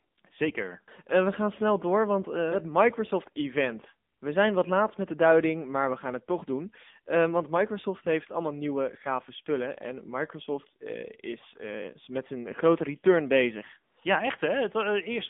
Zeker. Eh, we gaan snel door, want eh, het Microsoft-event. We zijn wat laat met de duiding, maar we gaan het toch doen. Eh, want Microsoft heeft allemaal nieuwe gave spullen. En Microsoft is met zijn grote return bezig. Ja, echt hè. Het, eh, eerst